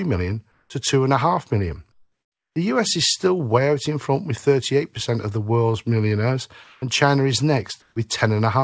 million to 2.5 million. The US is still way out in front with 38% of the world's millionaires, and China is next with 10.5%.